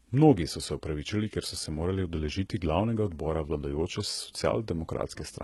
Mnogi so se opravičili, ker so se morali udeležiti glavnega odbora vladajoče socialdemokratske